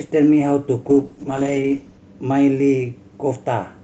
tell me how to cook Maili Kofta